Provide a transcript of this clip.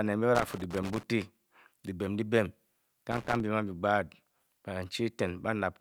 báned mbe ba da fuu dibem bute, dibem dibem kang kang biem ambi gbaad. Banchi s ten baa nab